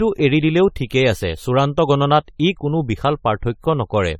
এৰি দিলেও ঠিকেই আছে; চূড়ান্ত গণনাত ই কোনো বিশাল পাৰ্থক্য নকৰে।